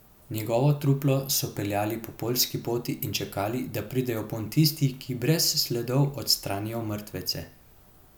Njegovo truplo so peljali po poljski poti in čakali, da pridejo ponj tisti, ki brez sledov odstranijo mrtvece.